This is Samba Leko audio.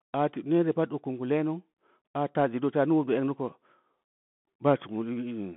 aa neere pad oo kunu ku le-nau, a’a zed oo faa nuu-bood bee egn neu ko, baa zud min